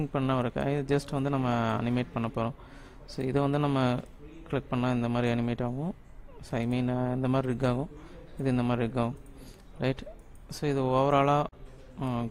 பண்ண ஒரு ஜஸ்ட் வந்து நம்ம அனிமேட் பண்ண போகிறோம் ஸோ இதை வந்து நம்ம கிளிக் பண்ணால் இந்த மாதிரி அனிமேட் ஆகும் ஸோ ஐ மீன் இந்த மாதிரி ரிக் ஆகும் இது இந்த மாதிரி ரிக் ஆகும் ரைட் ஸோ இது ஓவராலாக